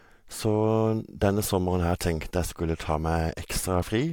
Så denne sommeren her tenkte jeg skulle ta meg ekstra fri.